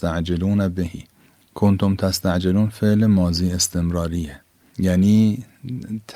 تستعجلون بهی کنتم تستعجلون فعل ماضی استمراریه یعنی